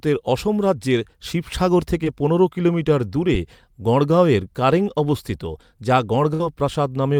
অসম রাজ্যের শিবসাগর থেকে পনেরো কিলোমিটার দূরে গড়গাঁওয়ে কারেং অবস্থিত, যা গড়গাঁও প্রাসাদ নামেও